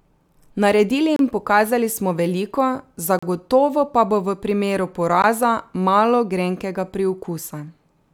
Naredili in pokazali smo veliko, zagotovo pa bo v primeru poraza malo grenkega priokusa.